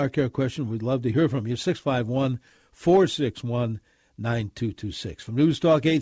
care question, we'd love to hear from you. 651 461 9226. From News Talk